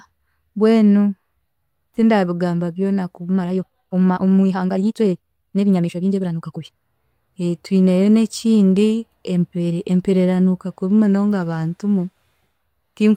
mbwenu tindabigamba byona kubimarayo, omuma omwihanga ryitu eri n'ebinyamiishwa bingi ebiranuuka kubi. Twineyo n'ekindi empere, empere eranuuka kubi munonga bantumwe